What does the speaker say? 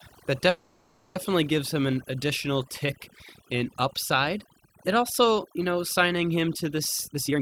That definitely gives him an additional tick in upside it also, you know, signing him to this this year and